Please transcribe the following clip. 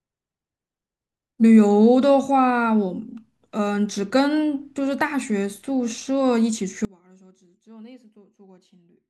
旅游的话，我嗯只跟就是大学宿舍一起去